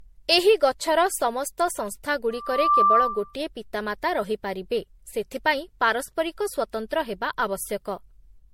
ଏହି ଗଛର ସମସ୍ତ ସଂସ୍ଥାଗୁଡ଼ିକରେ କେବଳ ଗୋଟିଏ ପିତାମାତା ରହିପାରିବେ, ସେଥିପାଇଁ ପାରସ୍ପରିକ ସ୍ୱତନ୍ତ୍ର ହେବା ଆବଶ୍ୟକ ।